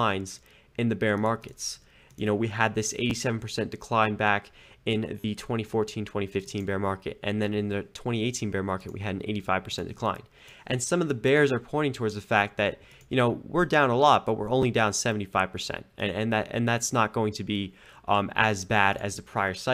declines in the bear markets you know, we had this 87% decline back in the 2014-2015 bear market and then in the 2018 bear market we had an 85% decline. And some of the bears are pointing towards the fact that, you know, we're down a lot but we're only down 75% and and that and that's not going to be um, as bad as the prior